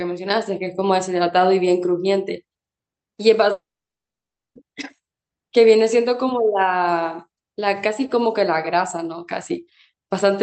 mencionaste, que es como deshidratado y bien crujiente, y es bastante que viene siendo como la, la casi como que la grasa, ¿no? Casi, bastante,